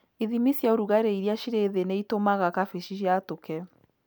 Ithimi cia ũrugarĩ irĩa cirĩ thĩ nĩ itũmaga kabici yatũke.